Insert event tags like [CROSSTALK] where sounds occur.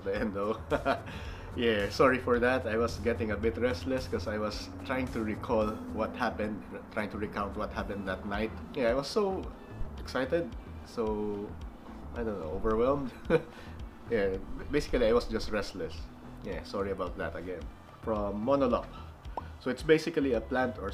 the end though. [LAUGHS] yeah, sorry for that. I was getting a bit restless because I was trying to recall what happened, trying to recount what happened that night. Yeah, I was so excited. So I don't know, overwhelmed? [LAUGHS] yeah, basically I was just restless. Yeah, sorry about that again. From Monolop. So it's basically a plant or